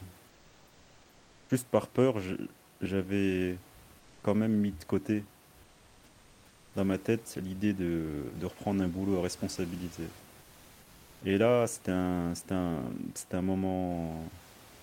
Juste par peur, j'avais quand même mis de côté dans ma tête l'idée de, reprendre un boulot à responsabilité. Et là, c'était un, un, moment,